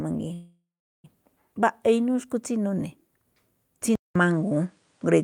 mangiin, mbaꞌa inúú xu̱kú tsí nune̱, tsí namangu̱ún ngrigu̱ún.